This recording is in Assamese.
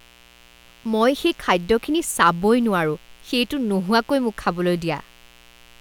মই সেই খাদ্যখিনি চাবই নোৱাৰোঁ, সেইটো নোহোৱাকৈ মোক খাবলৈ দিয়া।